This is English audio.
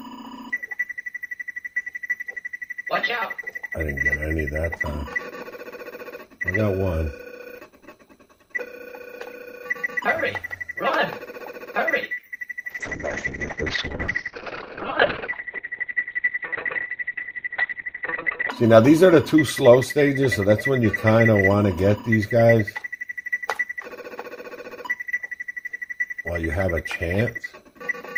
See, now these are the two slow stages, so that's when you kind of want to get these guys. While you have a chance.